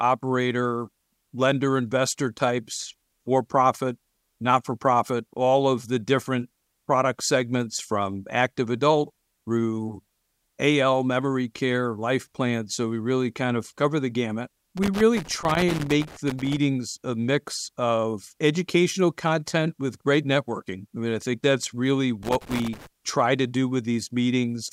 operator, lender, investor types, for profit, not for profit, all of the different product segments from active adult through AL, memory care, life plan. So, we really kind of cover the gamut we really try and make the meetings a mix of educational content with great networking. I mean, I think that's really what we try to do with these meetings,